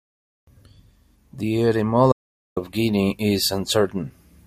The etymology of "Guinea" is uncertain.